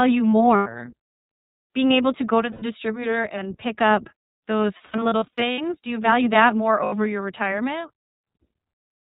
value more? Being able to go to distributor and pick up those fun little things? Do you value that more over your retirement?